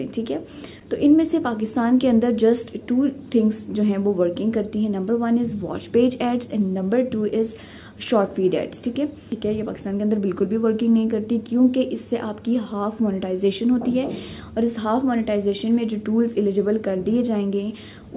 ठीक है तो इनमें से पाकिस्तान के अंदर जस्ट टू थिंग्स जो हैं वो वर्किंग करती हैं number one is watch page ads and number two is short feed ads ठीक है ठीक है ये पाकिस्तान के अंदर बिल्कुल भी वर्किंग नहीं करती क्योंकि इससे आपकी हाफ मोनेटाइजेशन होती है और इस हाफ मोनेटाइजेशन में जो टूल्स एलिजिबल कर दिए जाएंगे